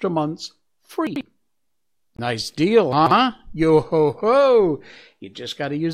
months free. Nice deal, huh? Yo ho ho! You just got to use